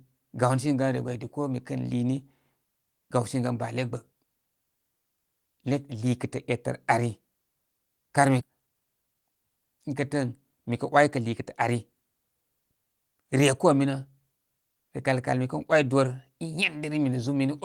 gawni simi gan rye gbaydi koo. Mikən lii ni gawsimi gan bale gbək. Lii kətə eter ari karmi Ikə təə ən mi kə waykə liikətə ari, rye koo minə, rə kal kal mi kən ‘way dor, i yen diri mi nə zúm